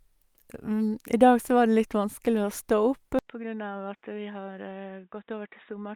I dag så var det litt vanskelig å stå opp, på grunn av at vi har gått over til sommertid.